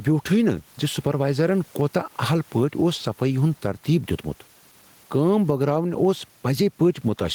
بیوٹھوے نہٕ زِ سُپروائزرن كوتاہ اہل پٲٹھۍ اوس صفٲیی ہُند ترتیب دیتمُت ! كٲم بٲگراوٕنۍ اوس پزی پٲٹھۍ متٲثر